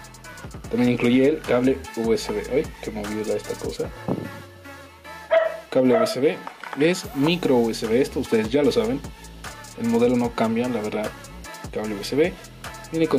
También incluye el cable USB. Ay, qué movida esta cosa. Cable USB. Es micro USB, esto ustedes ya lo saben. El modelo no cambia, la verdad. Cable USB. Viene con